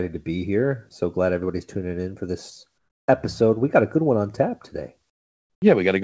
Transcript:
to be here. So glad everybody's tuning in for this episode. We got a good one on tap today. Yeah, we got a